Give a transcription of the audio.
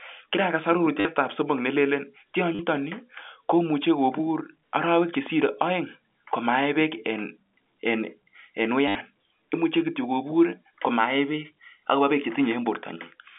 ak komuch kobur arawek aeng amae bek ak